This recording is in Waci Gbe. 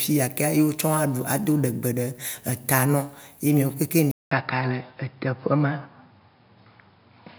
fiya kea ye wowo tsã woaɖu ado ɖegbe ɖe eta nɔ ye mìɔ kekeŋ mia kaka le teƒe ma. Ye